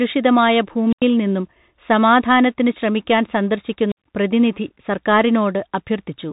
യുദ്ധകലുഷിതമായ ഭൂമിയിൽനിന്നും സമാധാനത്തിന് ശ്രമിക്കാൻ സന്ദർശിക്കുന്ന പ്രതിനിധി സർക്കാറിനോട് അഭ്യർഥിച്ചു